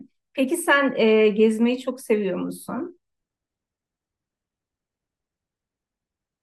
peki sen e, gezmeyi çok seviyor musun?